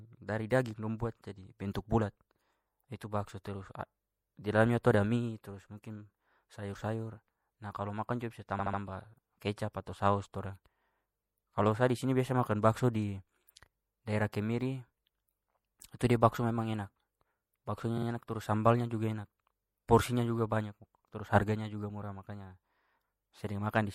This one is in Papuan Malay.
dari daging dong buat jadi bentuk bulat, itu bakso. Terus didalamnya tu ada mie trus mungkin sayur-sayur. Nah, kalo makan juga bisa tamba kecap atau saos. Kalo sa di sini biasa makan bakso di daerah kemiri itu dia bakso memang enak- baksonya enak trus sambalnya juga enak porsinya juga banyak trus harganya juga murah, makanya sering makan di